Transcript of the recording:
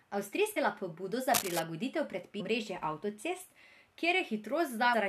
Avstrijska pobudo za prilagoditev predpisov omrežje avtocest, kjer je hitrost zdaj zaradi